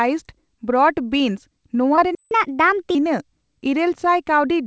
diced broad beans ᱱᱚᱣᱟ ᱨᱮᱱᱟᱜ ᱫᱟᱢ ᱛᱤᱱᱟᱜ ᱤᱨᱟᱹᱞ ᱥᱟᱭ ᱠᱟᱣᱰᱤ